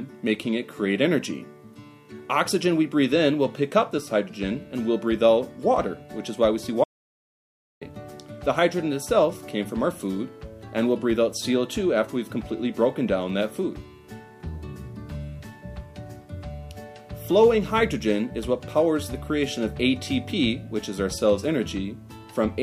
making it create energy. Oxygen we breathe in will pick up this hydrogen and will breathe out water, which is why we see water day. The hydrogen itself came from our food and will breathe out CO2 after we've completely broken down that food. Flowing hydrogen is what powers the creation of ATP, which is our cell's energy, from